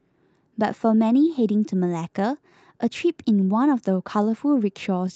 but for many heading to Malacca a trip in one of the colourful rickshaws